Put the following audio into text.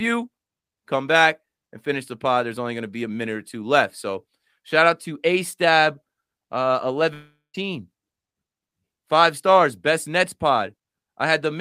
review, come back and finish the pod. There's only going to be a minute or two left. So shout out to A Stab uh, 11 13. Five stars, best Nets pod. I had the